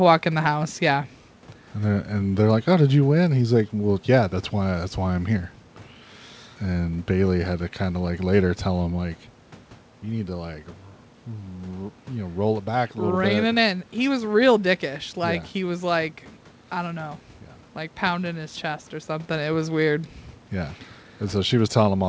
walk in the house. Yeah. And they're, and they're, like, "Oh, did you win?" He's like, "Well, yeah. That's why. That's why I'm here." and Bailey had to kind of like later tell him like, you need to like, r- r- you know, roll it back a little Reining bit. in. He was real dickish. Like Yeah. he was like, I don't know, Yeah, like pounding his chest or something. It was weird. yeah. And so she was telling him all